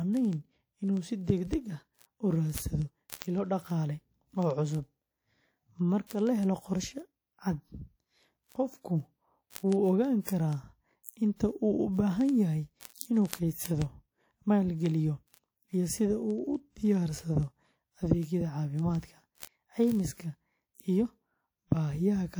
baahnayn inuu si degdeg ah u raadsado ilo dhaqaale oo cusub. Marka la helo qorshe cad, qofku wuu ogaan karaa inta uu u baahan yahay inuu kaydsado, maalgeliyo, iyo sida uu u diyaarsado adeegyada caafimaadka, caymiska, iyo baahiyaha